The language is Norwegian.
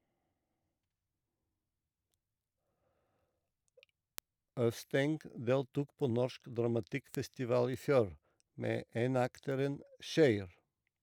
Øvsteng deltok på Norsk Dramatikkfestival i fjor, med enakteren "Køyr!".